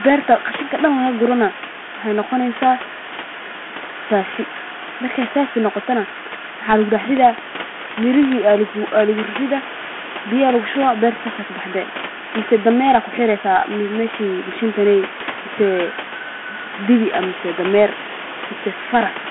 beertaa qashinka dhan laga gurana hay noqonaysaa... Saafi. Markay saafi noqotana maxa lagu dhahrida mirihi, alug ririda biye alugu shooba beerta saas kubaxdee. Mise dameera ku xireysaa meeshi mashintan ey, mise dibi ama ise dameer mise faraski